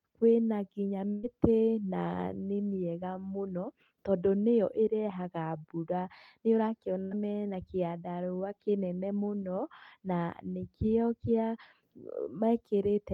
Kwĩna nginya mĩtĩ na nĩ mĩega mũno tondũ nĩyo ĩrehaga mbura. Nĩ ũrakĩona mena kĩandarũa kĩnene mũno na nĩkĩo kĩa mekĩrĩte